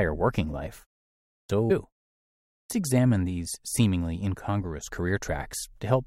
working life so, what do? Let's examine these seemingly incongruous career tracks to help